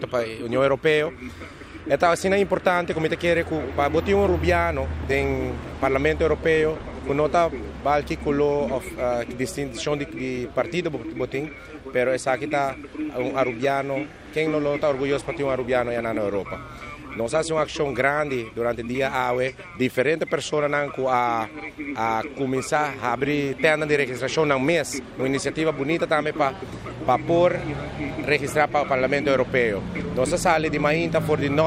para a União Europeia. Então, assim é importante, o Comitê quer que bote um rubiano no Parlamento Europeu, que não está balki color distinção de, de partido mas aqui está um rubiano. quem não está orgulhoso para ter um arubiano na Europa. Nós fazemos uma ação grande durante o dia AWE, diferentes pessoas a, a começar a abrir tenda de registração no mês, uma iniciativa bonita também para, para pôr registrar para o Parlamento Europeu. Nossa sala de Mainta for de